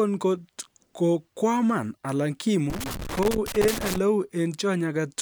ngot kokwaman alan kiimu, kou en oleu en tyony agetugul,